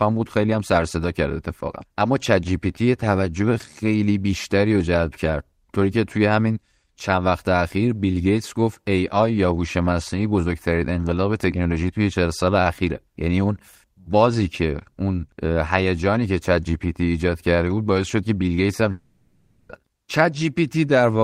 بود خیلی هم سر کرد اتفاقا اما چت جی پی تی توجه خیلی بیشتری رو جلب کرد طوری که توی همین چند وقت اخیر بیل گیتس گفت AI یا هوش مصنوعی بزرگترین انقلاب تکنولوژی توی 40 سال اخیره یعنی اون بازی که اون هیجانی که چت جی پی تی ایجاد کرده بود باعث شد که بیل گیتس هم چت جی پی تی در واقع